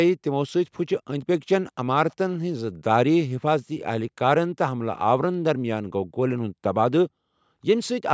گٔیہ تِمو٘ سۭتۍ پُھچہِ اندِ پكہِ چین عمارتَن ہٕنٛزٕ دارِ، حفاضتی اہلکارَن تہٕ حملہ آورَن درمیان گوٚوگولین ہُنٛد تبادلہٕ، ییٚمہِ سۭتۍ